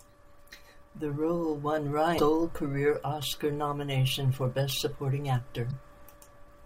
The role won Ryan sole career Oscar nomination, for Best Supporting Actor.